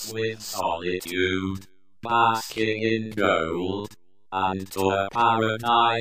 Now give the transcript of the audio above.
with solitude, basking in gold, and to a paradise,